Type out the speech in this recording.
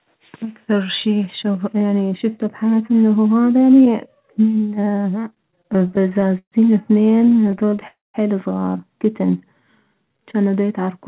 اكثر شي يعني شفته بحياتي انه هذا يعني من بزازين ثنين هذول حيل صغار كيتن جانو ديتعاركون